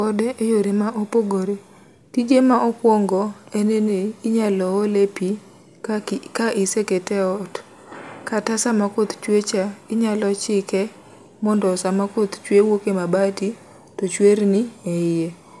kode e yore ma opogore. Tije ma okwongo en ni inyalo ole pi kaki ka isekete e ot, kata sama koth chwe cha inyalo chike mondo sa ma koth chwe wuok e mabati to chwer ni e iye.